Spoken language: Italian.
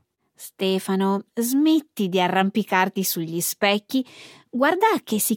Stefano, smetti di arrampicarti sugli specchi Guarda che si